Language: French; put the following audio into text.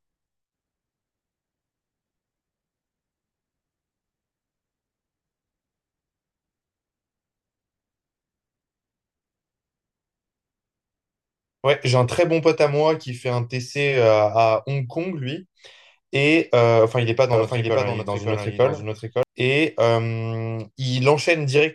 ouais, j'ai un très bon pote à moi qui fait un TC euh, à Hong Kong, lui. Et euh, enfin, il n'est pas dans notre école, hein, il est dans une autre école. et euh, il enchaîne direct